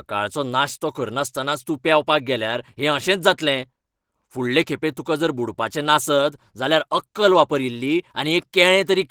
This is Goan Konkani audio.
सकाळचो नाश्तो करनासतनाच तूं पेंवपाक गेल्यार हें अशेंच जातलें. फुडले खेपे तुका जर बुडपाचें नासत जाल्यार अक्कल वापर इल्ली आनी एक केळें तरी